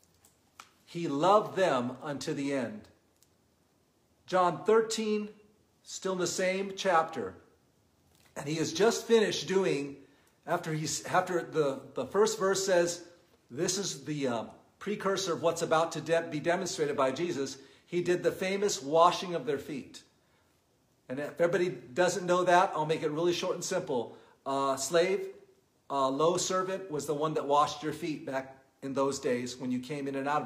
He loved them unto the end. John 13, still in the same chapter. And he has just finished doing, after, he's, after the, the first verse says, this is the, uh, precursor of what's about to de be demonstrated by Jesus, he did the famous washing of their feet. And if everybody doesn't know that, I'll make it really short and simple. Uh, slave, uh, low servant was the one that washed your feet back in those days when you came in and out